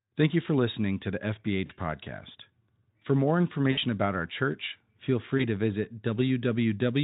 Thank you for listening to the FBH podcast. For more information about our church, feel free to visit www.fbhanford.org